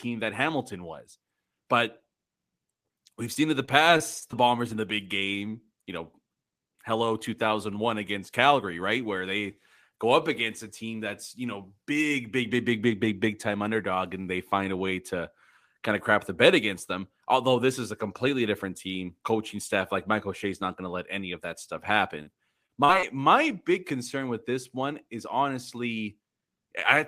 team that Hamilton was, but we've seen in the past the Bombers in the big game, you know, hello 2001 against Calgary, right? Where they go up against a team that's, you know, big, big, big, big, big, big, big time underdog and they find a way to kind of crap the bed against them. Although this is a completely different team, coaching staff like Mike O'Shea's not going to let any of that stuff happen. My my big concern with this one is honestly I